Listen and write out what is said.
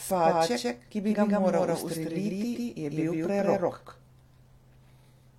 Spaček, ki bi ga moral ustreliti, je bil prerok.